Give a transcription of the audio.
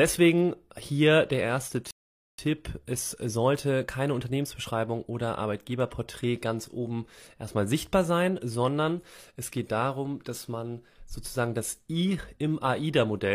deswegen hier der erste Tipp. Es sollte keine Unternehmensbeschreibung oder Arbeitgeberporträt ganz oben erstmal sichtbar sein, sondern es geht darum, dass man sozusagen das I im AIDA-Modell,